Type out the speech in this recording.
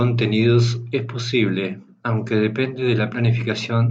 contenidos es posible, aunque depende de la planificación